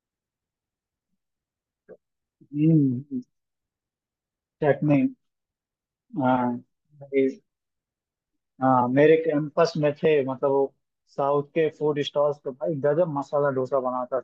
हम्म चटनी हाँ हाँ मेरे कैंपस में थे मतलब वो साउथ के फूड स्टॉल्स तो भाई गजब मसाला डोसा बनाता